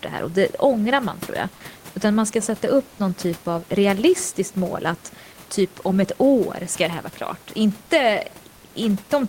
det här och det ångrar man tror jag. Utan man ska sätta upp någon typ av realistiskt mål att typ om ett år ska det här vara klart. Inte, inte om